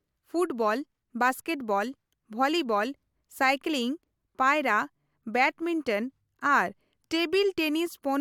football, basketball, volleyball, cycling, ᱯᱟᱭᱨᱟ, badminton ᱟᱨ table tennis